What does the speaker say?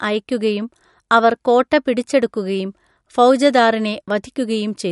അയക്കുകയും അവർ കോട്ട പിടിച്ചെടുക്കുകയും ഫൗജദാറിനെ വധിക്കുകയും